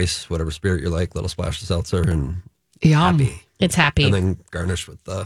ice, whatever spirit you like, little splash of seltzer, and Yum. happy. It's happy. And then garnish with the